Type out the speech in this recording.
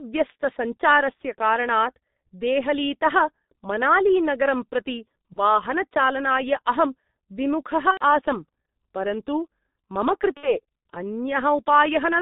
अस्तव्यस्तसञ्चारस्य कारणात् देहलीतः मनालीनगरं प्रति वाहनचालनाय अहं विमुखः आसं परन्तु मम कृते अन्यः उपायः न